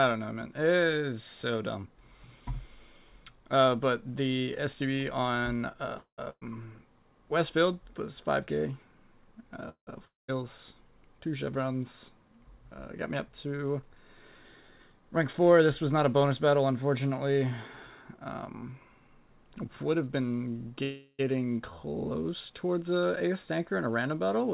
I don't know, man. It is so dumb. Uh, but the STB on um, Westfield was 5K, uh, four kills, two chevrons. Uh, got me up to rank four. This was not a bonus battle, unfortunately. Um, would have been getting close towards a ace tanker in a random battle,